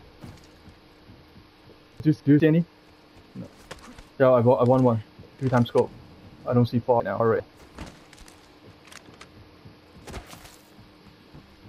Do you, do you see any? No. Yeah, I want I want one. Three times scope. I don't see far right now.